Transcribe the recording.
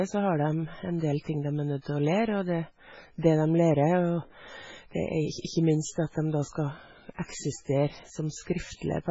så har dem en del ting dem er nødt til å lære, og det det dem lærer å det er ikj ikke minst at dem da skal eksistere som skriftlige